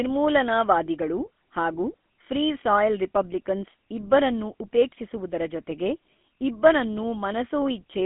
ನಿರ್ಮೂಲನಾವಾದಿಗಳು ಹಾಗು Free Soil Republicans ಇಬ್ಬರನ್ನು ಉಪೇಕ್ಷಿಸುವುದರ ಜೊತೆಗೆ ಇಬ್ಬರನ್ನು ಮನಸೋಇಚ್ಛೆ